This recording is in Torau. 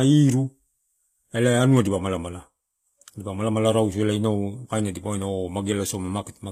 iruu, ela anua dipa malamala dipa mala mala rausu elai ianau kaina dipa wainau ooh mageala soma makete